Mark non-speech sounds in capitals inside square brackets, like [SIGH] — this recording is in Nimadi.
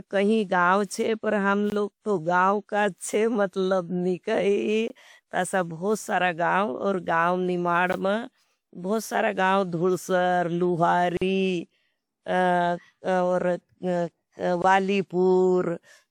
कहीं गाव चे पर हम लोग तो गाव का चे मतलब निकई। असा बहुत सारा गाव और गाव निमाड में बहुत सारा गाव धुलसर, लुहारी [HESITATION] वालीपूर असा [HESITATION] चोटा चोटा गाव बहुत चे और गाव को रहन